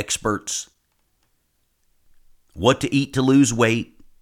experts. What to eat to lose weight,